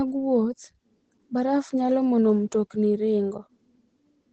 wuoth, baraf nyalo mono mtokni ringo.